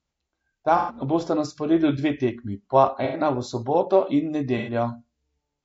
Tam bosta na sporedu dve tekmi, po ena v soboto in nedeljo.